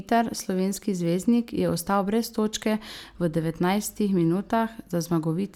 Kopitar, slovenski zvezdnik, je ostal brez točke v devetnajstih minutah za zmagovite